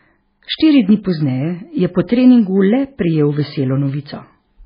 Štiri dni pozneje je po treningu le prejel veselo novico.